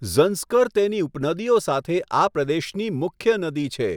ઝંસ્કર તેની ઉપનદીઓ સાથે આ પ્રદેશની મુખ્ય નદી છે.